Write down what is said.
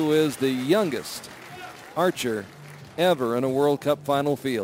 who is the youngest archer ever in a World Cup final field